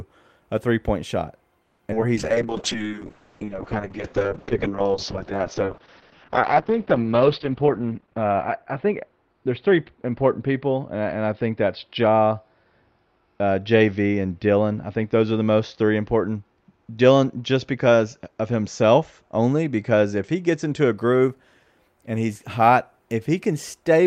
a three point shot and where he's able to, you know, kind of get the pick and rolls, stuff like that. So I, I think the most important, uh, I, I, think there's three important people, and I, and I think that's Ja, uh, JV, and Dillon. I think those are the most three important. Dillon, just because of himself only, because if he gets into a groove and he's hot, if he can stay